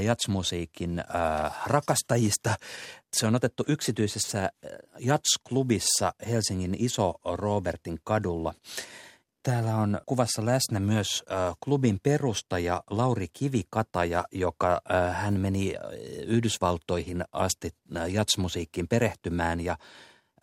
jatsmusiikin äh, rakastajista. Se on otettu yksityisessä äh, jatsklubissa Helsingin Iso Robertin kadulla. Täällä on kuvassa läsnä myös äh, klubin perustaja Lauri Kivikataja, joka äh, hän meni äh, Yhdysvaltoihin asti äh, jatsmusiikkiin perehtymään ja